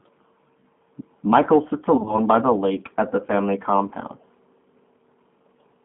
Michael sits alone by the lake at the family compound.